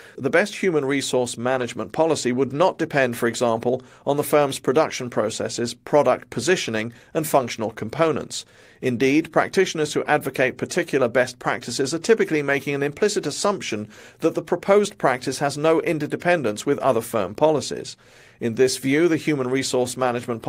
the best human resource management policy would not depend, for example, on the firm's production processes, product positioning, and functional components. Indeed, practitioners who advocate particular best practices are typically making an implicit assumption that the proposed practice has no interdependence with other firm policies. In this view, the human resource management